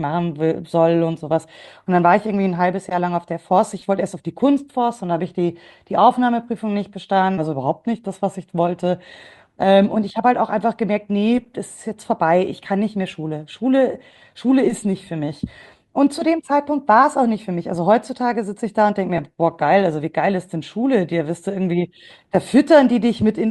machen will, soll und sowas. Und dann war ich irgendwie ein halbes Jahr lang auf der Forst. Ich wollte erst auf die Kunstforst und da habe ich die, die Aufnahmeprüfung nicht bestanden. so überhaupt nicht das, was ich wollte. Ähm, und ich habe halt auch einfach gemerkt, nee, das ist jetzt vorbei. Ich kann nicht mehr Schule. Schule, Schule ist nicht für mich. Und zu dem Zeitpunkt war es auch nicht für mich. Also heutzutage sitze ich da und denke mir, boah, geil, also wie geil ist denn Schule? Dir wirst du irgendwie, da füttern die dich mit